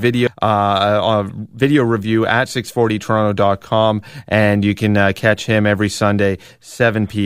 video uh, uh, video review at 640toronto.com, and you can uh, catch him every Sunday, 7